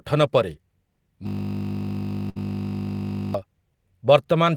ଗଠନ ପରେ, ବର୍ତ୍ତମାନ